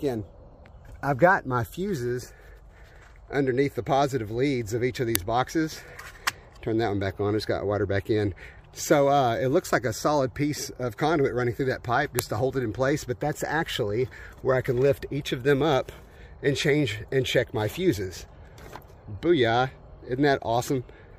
weekend. I've got my fuses underneath the positive leads of each of these boxes. Turn that one back on, it's got water back in. So uh, it looks like a solid piece of conduit running through that pipe just to hold it in place, but that's actually where I can lift each of them up and change and check my fuses. Booyah, isn't that awesome?